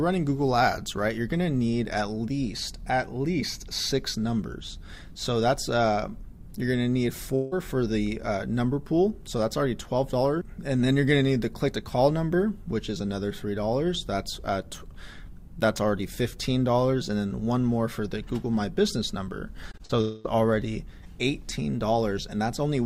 running google ads right you're going to need at least at least six numbers so that's uh, you're going to need four for the uh, number pool, so that's already $12. And then you're going to need the click to call number, which is another $3. That's uh, that's already $15 and then one more for the Google My Business number. So already $18 and that's only